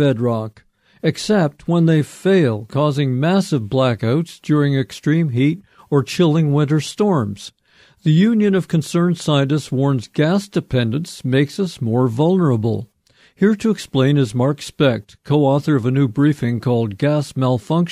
bedrock, except when they fail, causing massive blackouts during extreme heat or chilling winter storms. The Union of Concerned Scientists warns gas dependence makes us more vulnerable. Here to explain is Mark Specht, co author of a new briefing called Gas Malfunction.